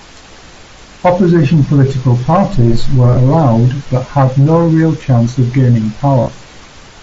Opposition political parties were allowed, but had no real chance of gaining power.